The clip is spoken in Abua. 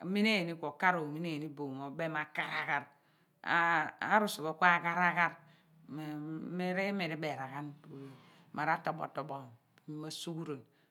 Aminan ni ku okar omineen iboom obem mo akaran kar arusu pho ku agharaghar pho imi rꞌibeeran ghan amar atobo tobo bin mi ma sughuro ono